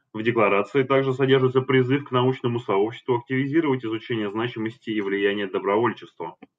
В декларации также содержится призыв к научному сообществу активизировать изучение значимости и влияния добровольчества.